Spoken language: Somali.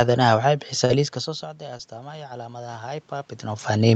Aadanaha waxay bixisaa liiska soo socda ee astaamaha iyo calaamadaha Hypertryptophanemia.